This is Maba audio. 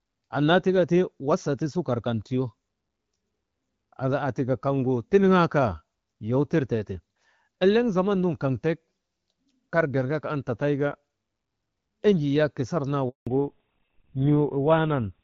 annaa tika ti wasa ti sukkar kan tiyo ay aatika kaŋgu tiniŋaa kaa, yow tir tee ti. Eliŋ zaman nun kaŋ kar gerŋek an tatayka enjii yak kisar naa waŋgu n̰oo waanan